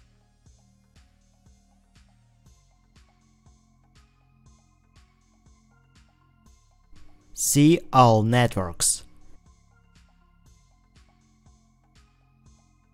See all networks.